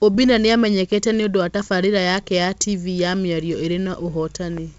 Obinna nĩ amenyekete nĩ ũndũ wa tabarĩra yake ya TV ya mĩario ĩrĩ na ũhootani.